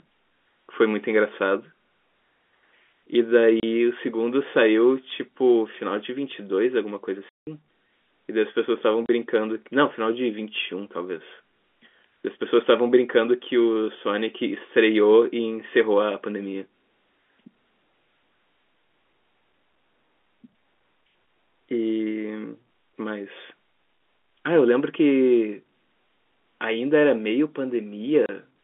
que foi muito engraçado. E daí o segundo saiu, tipo, final de 22 alguma coisa assim. E daí as pessoas estavam brincando. Não, final de 21 talvez. As pessoas estavam brincando que o Sonic estreou e encerrou a pandemia. E. Mas. Ah, eu lembro que ainda era meio pandemia,